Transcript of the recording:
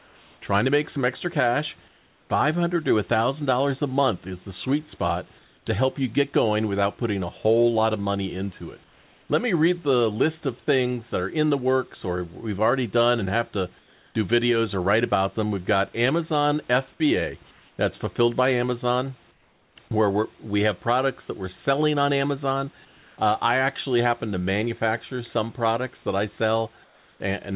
trying to make some extra cash, five hundred to thousand dollars a month is the sweet spot to help you get going without putting a whole lot of money into it. Let me read the list of things that are in the works or we've already done and have to do videos or write about them. We've got Amazon FBA that's fulfilled by Amazon, where we're, we have products that we're selling on Amazon. Uh, I actually happen to manufacture some products that I sell and